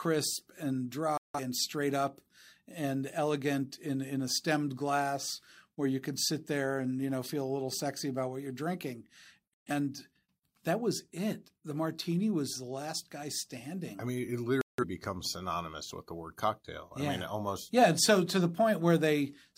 crisp and dry and straight up and elegant in in a stemmed glass where you could sit there and you know feel a little sexy about what you're drinking and that was it. The martini was the last guy standing. I mean, it literally becomes synonymous with the word cocktail. I mean, almost. Yeah, and so to the point where they